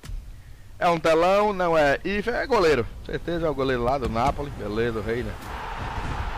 É um telão, não é e é goleiro. Certeza é o goleiro lá do Napoli. Beleza, o rei, né?